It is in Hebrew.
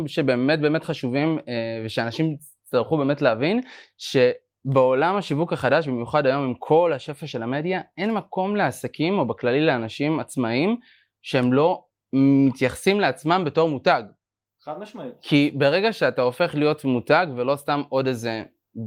שבאמת באמת חשובים, ושאנשים יצטרכו באמת להבין, ש... בעולם השיווק החדש, במיוחד היום עם כל השפע של המדיה, אין מקום לעסקים או בכללי לאנשים עצמאיים שהם לא מתייחסים לעצמם בתור מותג. חד משמעית. כי ברגע שאתה הופך להיות מותג ולא סתם עוד איזה